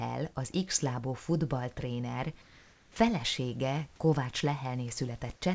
Lehel, az X-lábú futballtréner, felesége Kovács Lehelné született